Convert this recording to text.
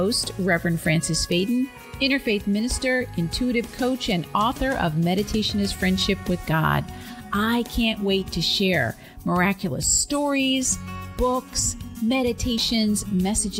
host, Reverend Frances Fayden interfaith minister, intuitive coach, and author of Meditation is Friendship with God. I can't wait to share miraculous stories, books, meditations, messages,